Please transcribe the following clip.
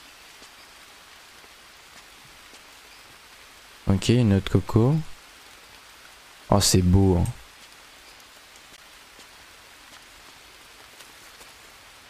Ok, une autre coco. Oh, c'est beau. Hein.